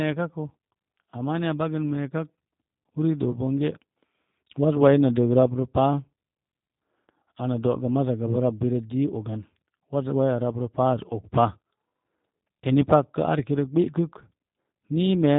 meekako amma niya bagən meek uri doo bon ge wazwai na dəg rabrə paa ana do'ga maza gabə rabirə diiz ogan wazwaiya dəg pas og pa eni pak arkirə gɓi'kək niyi